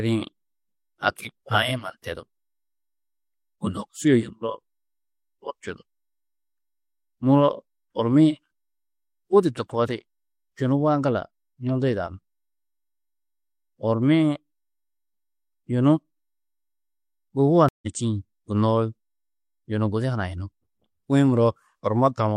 tedĩ haki ai-ĩ mannu tedú, muro muro ormi-ĩ budi to koo di čunubu aŋgala mundu yidanú. Ormi-ĩ yunu gubugo hunã čîĩ gunnoó yunu gudi hanayunú, to kuĩ muro ormo tawo